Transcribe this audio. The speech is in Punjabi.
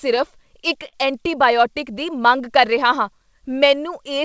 ਸਿਰਫ਼ ਇੱਕ ਐਂਟੀਬਾਇਓਟਿਕ ਦੀ ਮੰਗ ਕਰ ਰਿਹਾ ਹਾਂ! ਮੈਨੂੰ